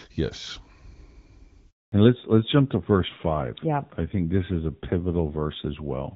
Yes. And let's let's jump to verse five. Yeah. I think this is a pivotal verse as well.